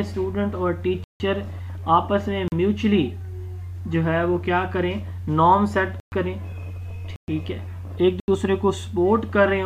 student और teacher आपस में म्यूचुअली जो है वो क्या करें नॉर्म सेट करें ठीक है एक दूसरे को सपोर्ट कर रहे